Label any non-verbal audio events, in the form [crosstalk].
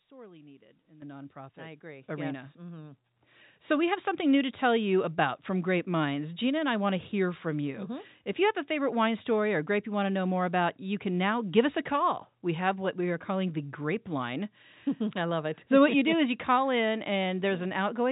sorely needed in the nonprofit I agree. arena. Yes. Mm-hmm. So we have something new to tell you about from Grape Minds. Gina and I want to hear from you. Mm-hmm. If you have a favorite wine story or grape you want to know more about, you can now give us a call we have what we are calling the grape line. [laughs] I love it. so what you do is you call in, and there's an outgoing